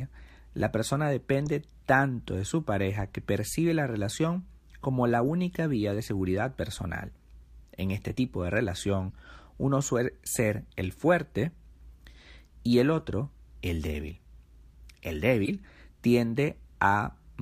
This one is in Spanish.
la persona depende tanto de su pareja que percibe la relación como la única vía de seguridad personal. En este tipo de relación, uno suele ser el fuerte y el otro, el débil. El débil tiende a